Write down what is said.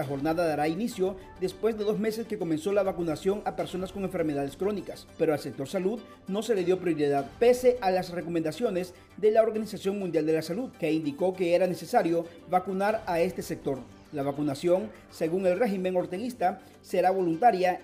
jornada dará inicio después de dos meses que comenzó la vacunación a personas con enfermedades crónicas, pero al sector salud no se le dio prioridad, pese a las recomendaciones de la Organización Mundial de la Salud, que indicó que era necesario vacunar a este sector. La vacunación, según el régimen orteguista, será voluntaria